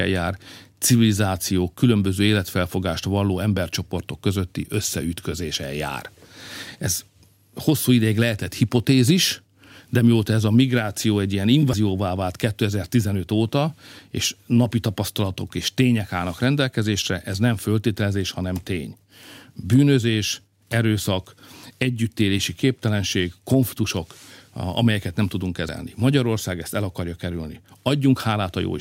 jár, civilizáció, különböző életfelfogást valló embercsoportok közötti összeütközéssel jár. Ez hosszú ideig lehetett hipotézis, de mióta ez a migráció egy ilyen invázióvá vált 2015 óta, és napi tapasztalatok és tények állnak rendelkezésre, ez nem föltételezés, hanem tény. Bűnözés, erőszak, együttélési képtelenség, konfliktusok, amelyeket nem tudunk kezelni. Magyarország ezt el akarja kerülni. Adjunk hálát a